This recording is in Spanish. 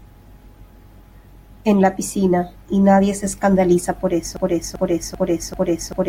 en la piscina y nadie se escandaliza por eso.